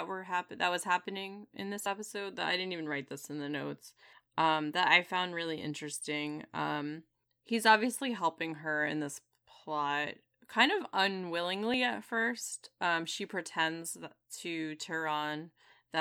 were happen that was happening in this episode that I didn't even write this in the notes. Um, that I found really interesting. Um, he's obviously helping her in this plot, kind of unwillingly at first. Um, she pretends to Tiron